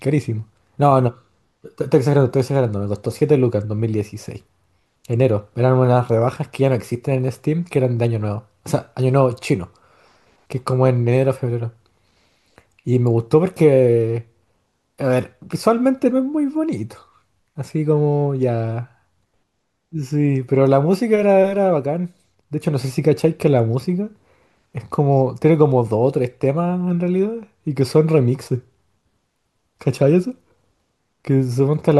Carísimo. No, no, te- estoy exagerando, estoy exagerando. Me costó 7 lucas en dos mil dieciséis Enero. Eran unas rebajas que ya no existen en Steam, que eran de año nuevo. O sea, año nuevo chino, que es como en enero, febrero. Y me gustó porque, a ver, visualmente no es muy bonito. Así como ya... Sí, pero la música era, era bacán. De hecho, no sé si cacháis que la música es como, tiene como dos o tres temas en realidad y que son remixes. ¿Cachai eso? Que suponte la,